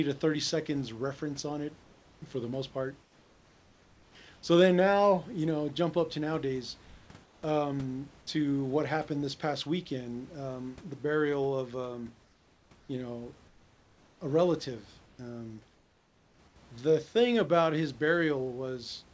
to 30 seconds reference on it for the most part. So then now, you know, jump up to nowadays um, to what happened this past weekend, um, the burial of, um, you know, a relative. Um, the thing about his burial was